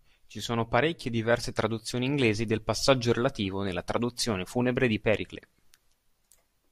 Ci sono parecchie diverse traduzioni inglesi del passaggio relativo nella traduzione funebre di Pericle.